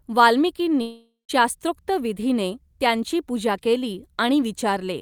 वाल्मिकींनी शास्त्रोक्त विधीने त्यांची पूजा केली आणि विचारले.